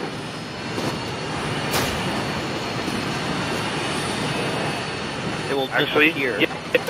It will Actually, disappear. Yeah,